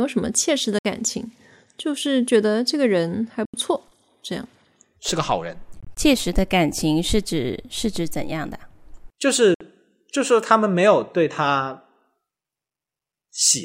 有什么切实的感情，就是觉得这个人还错，这样是个好人。切实的感情是指是指怎样的？就是就是他们没有对他喜